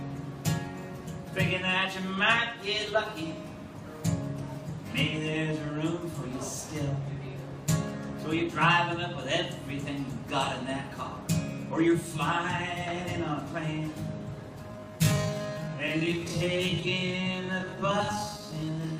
Thinking that you might get lucky. Maybe there's room for you still. So you are driving up with everything you got in that car. Or you're flying in on a plane. And you're taking a bus in the